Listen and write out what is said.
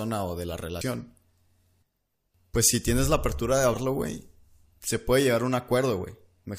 o de la relación, pues si tienes la apertura de hablarlo, güey, se puede llegar a un acuerdo, güey. Me